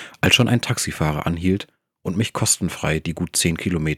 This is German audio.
als schon ein Taxifahrer anhielt und mich kostenfrei die gut zehn Kilometer